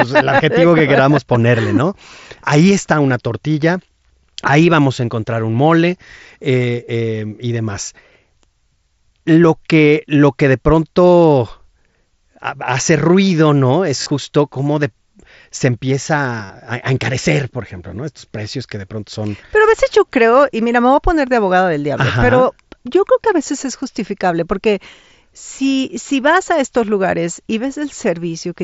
el adjetivo que queramos ponerle, ¿no? Ahí está una tortilla, ahí vamos a encontrar un mole eh, eh, y demás. Lo que, lo que de pronto hace ruido, ¿no? Es justo como se empieza a, encarecer, por ejemplo, ¿no? Estos precios que de pronto son... Pero a veces yo creo, y mira, me voy a poner de abogado del diablo, pero yo creo que a veces es justificable, porque si, si vas a estos lugares y ves el servicio que